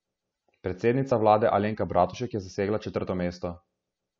Predsednica vlade Alenka Bratušek je zasedla četrto mesto.